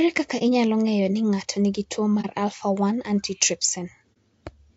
Ere kaka inyalo ng'e ni ng'ato nigi tuo mar alpha 1 antitrypsin?